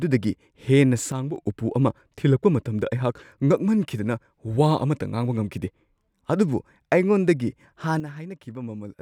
ꯍꯦꯟꯅ ꯁꯥꯡꯕ ꯎꯄꯨ ꯑꯃ ꯊꯤꯂꯛꯄ ꯃꯇꯝꯗ ꯑꯩꯍꯥꯛ ꯉꯛꯃꯟꯈꯤꯗꯅ ꯋꯥ ꯑꯃꯠꯇ ꯉꯥꯡꯕ ꯉꯝꯈꯤꯗꯦ, ꯑꯗꯨꯕꯨ ꯑꯩꯉꯣꯟꯗꯒꯤ ꯍꯥꯟꯅ ꯍꯥꯏꯅꯈꯤꯕ ꯃꯃꯜ